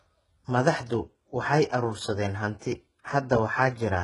Madaxdu waxay urursadeen hanti. Hadda waxaa jira